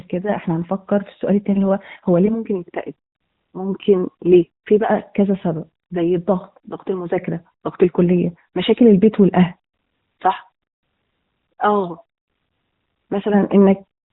كده إحنا هنفكر في السؤال التاني اللي هو هو ليه ممكن يكتئب ممكن ليه في بقى كذا سبب زي الضغط ضغط المذاكره ضغط الكليه مشاكل البيت والاهل صح اه مثلا انك